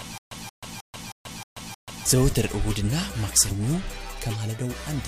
ዘወትር እሁድና ማክሰኞ ከማለዳው አንድ